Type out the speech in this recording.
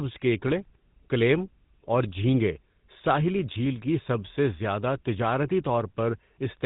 سبز کیکڑے، کلیم اور جھینگے ساحلی جھیل کی سب سے زیادہ تجارتی طور پر